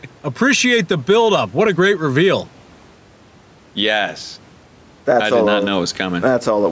appreciate the buildup. What a great reveal. Yes. That's I did not it, know it was coming. That's all it